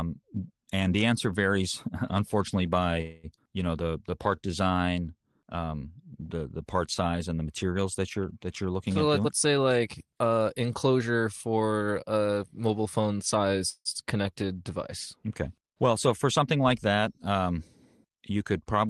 um, and the answer varies, unfortunately, by you know the the part design, um, the the part size, and the materials that you're that you're looking so at. So let, let's say like uh, enclosure for a mobile phone sized connected device. Okay. Well, so for something like that, um, you could probably